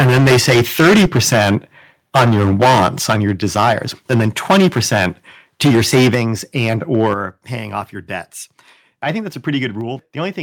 And then they say 30% on your wants, on your desires, and then 20% to your savings and or paying off your debts. I think that's a pretty good rule. The only thing